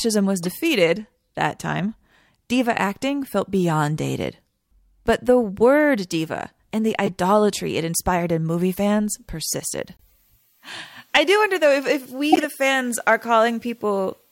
was defeated, that time, diva acting felt beyond dated. But the word diva and the idolatry it inspired in movie fans persisted. I do wonder though if, if we, the fans, are calling people